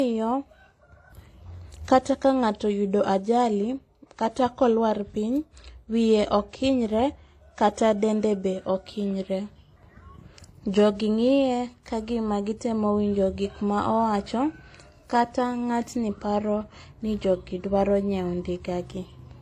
miyo kata ka ng'ato oyudo ajali kata kolwar piny, wiye ok hinyre kata dende be ok hinyre. Jogi ng'iye ka gima gitemo winjo gika ma owacho, kata ng'atni paro ni jogi dwaro nyiewo ndigagi.